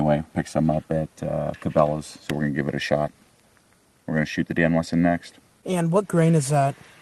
Anyway, pick some up at uh, Cabela's, so we're going to give it a shot. We're going to shoot the Dan Wesson next. And what grain is that?